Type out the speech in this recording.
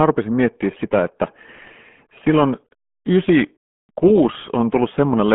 rupesin miettimään sitä, että silloin ysi 2006 on tullut semmoinen